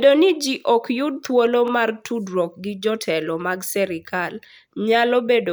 ni ji ok yud thuolo mar tudore gi jotelo mag sirkal nyalo bedo